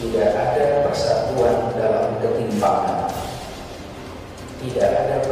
tidak ada persatuan dalam ketimpangan, tidak ada